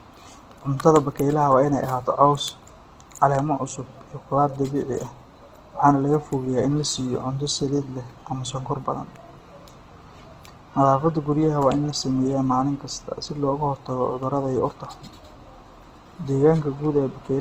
Cuntada bakaylaha waa inay ahaato caws, caleemo cusub iyo khudaar dabiici ah, waxaana laga fogeeyaa in la siiyo cunto saliid leh ama sonkor badan. Nadaafadda guryaha waa in la sameeyaa maalin kasta si looga hortago cudurrada iyo urta xun. Degaanka guud ee bakaylaha